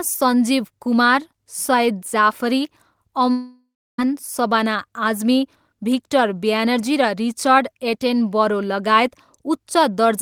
सञ्जीव कुमार, सइद जाफरी, खान, Shabana Azmi, Victor Banerjee र Richard एटेनबरोलगायत उच्च